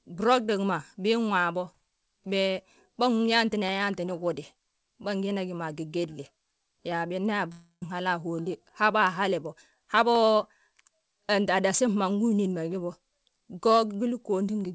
brogdi ma, biin waabo, be be nyaantina yaante gudi. Bângina gi mo a gigédle yaa bina yaa hala ahondi habo ahli bo, habo adasi fmmangu unín ma gí bo. Go gwili góondi ngi gwilin